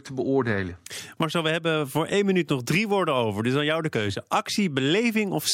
te beoordelen. Marcel, we hebben voor één minuut nog drie woorden over. Dus aan jou de keuze. Actie, beleving of